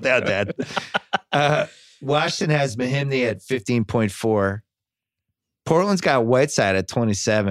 down, Dad. Uh, Washington has Mahinmi at 15.4. Portland's got Whiteside at 27,